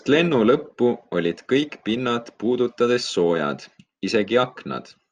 lennu lõppu olid kõik pinnad puudutades soojad, isegi aknad.